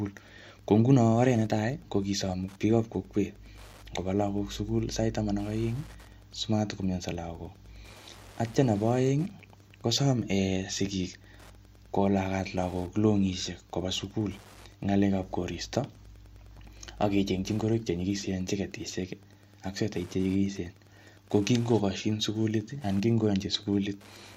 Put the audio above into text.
Ko nguno oret netai, ko kisom biikap kokwet koba lagok sukul sait taman ak aeng, simatikomyanso lagok. Atya nebo aeng, kosom sigik kolagat lagok longisiek koba sukul eng ng'alekap koristo, akechengchi ngoroik che nyikisen cheketishek, ak swetait che nyikisen. Ko kingokoshin sukulit, anan kingoyanchi sukulit